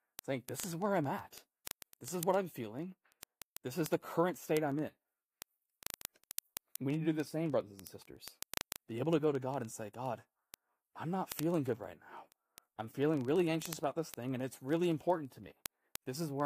saying, This is where I'm at. This is what I'm feeling. This is the current state I'm in. We need to do the same, brothers and sisters. Be able to go to God and say, God, I'm not feeling good right now. I'm feeling really anxious about this thing and it's really important to me. This is where